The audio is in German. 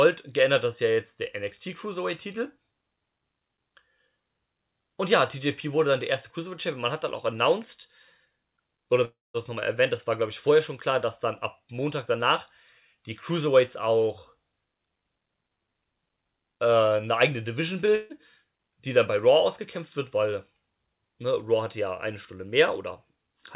Gold geändert, das ist ja jetzt der NXT Cruiserweight-Titel. Und ja, TJP wurde dann der erste Cruiserweight Champion. Man hat dann auch announced, oder das nochmal erwähnt, das war glaube ich vorher schon klar, dass dann ab Montag danach die Cruiserweights auch äh, eine eigene Division bilden, die dann bei Raw ausgekämpft wird, weil ne, Raw hat ja eine Stunde mehr oder